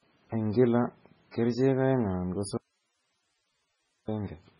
Eng' kila �kercheek aeng' anan agenge.